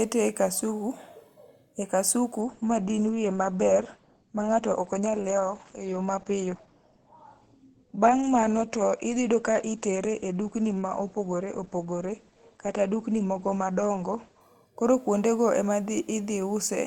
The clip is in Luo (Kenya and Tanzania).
kete e kasuku, e kasuku ma din wiye maber, ma ngáto ok nyal yao e yo mapiyo. Bang' mano to iyudo ka itere e dukni ma opogore opogore. Kata dukni moko madongo, koro kuondego ema dhi, idhi use,